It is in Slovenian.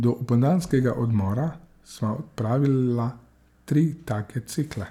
Do opoldanskega odmora sva opravila tri take cikle.